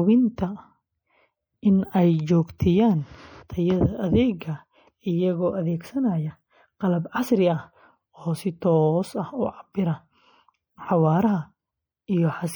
hubinta in ay joogteeyaan tayada adeegga iyagoo adeegsanaya qalab casri ah oo si toos ah u cabbira xawaaraha iyo